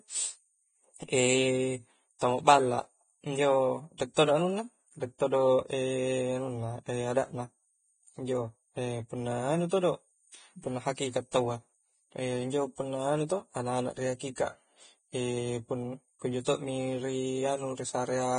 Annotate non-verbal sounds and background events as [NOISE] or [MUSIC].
[HESITATION] tamak balla, injo riek todo anunna, [HESITATION] riek todo adatna, [HESITATION] injo punna hakekat taua, [HESITATION] iyanjo-njo punna anak-anak ri hakekat, [HESITATION] kunjo tokmi risare